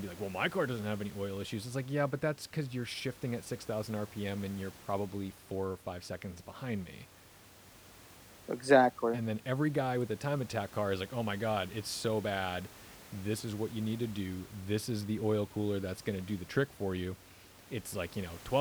be like, well, my car doesn't have any oil issues. It's like, yeah, but that's because you're shifting at 6,000 RPM and you're probably four or five seconds behind me. Exactly. And then every guy with a time attack car is like, oh my God, it's so bad. This is what you need to do. This is the oil cooler that's going to do the trick for you. It's like, you know,